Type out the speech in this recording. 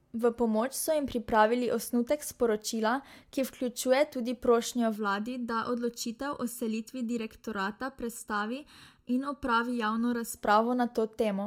V pomoč so jim pripravili osnutek sporočila, ki vključuje tudi prošnjo vladi, da odločitev o selitvi direktorata prestavi in opravi javno razpravo na to temo.